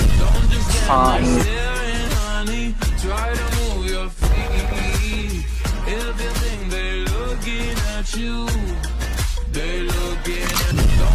Fine.